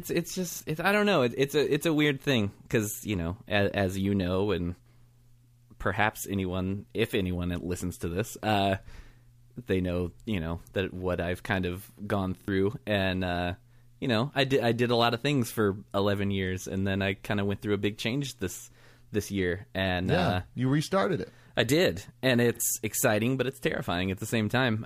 it's it's just it's I don't know. It, it's a it's a weird thing because you know as, as you know and perhaps anyone if anyone that listens to this, uh, they know you know that what I've kind of gone through and uh, you know, I did I did a lot of things for 11 years, and then I kind of went through a big change this this year, and yeah, uh, you restarted it. I did, and it's exciting, but it's terrifying at the same time.